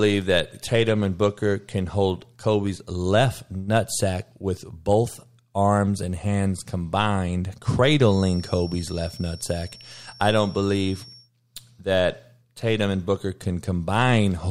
believe that Tatum and Booker can hold Kobe's left nutsack with both arms and hands combined, cradling Kobe's left nutsack. I don't believe that Tatum and Booker can combine